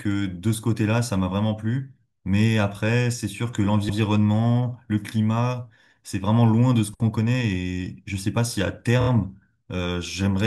que de ce côté-là, ça m'a vraiment plu. Mais après, c'est sûr que l'environnement, le climat, c'est vraiment loin de ce qu'on connaît et je sais pas si à terme, euh, j'aimerais